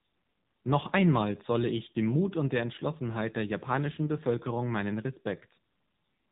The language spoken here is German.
Noch einmal zolle ich dem Mut und der Entschlossenheit der japanischen Bevölkerung meinen Respekt.